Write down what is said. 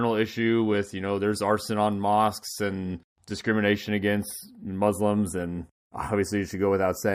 issue with, you know, there's arson on mosques and discrimination against Muslims. And obviously, you should go without